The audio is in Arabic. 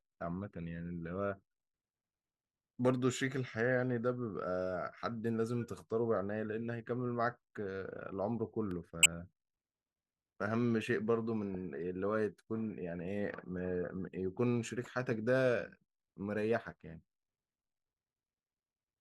عامه يعني اللي هو برضه شريك الحياه يعني ده بيبقى حد لازم تختاره بعناية لان هيكمل معاك آه، العمر كله ف- فاهم شيء برضه من اللي هو تكون يعني ايه م- م- يكون شريك حياتك ده مريحك يعني